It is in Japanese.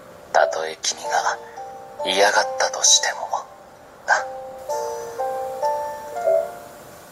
たとえ君が嫌がったとしてもな